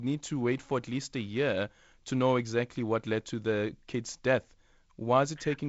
need to wait for at least a year to know exactly what led to the kid's death. Why is it taking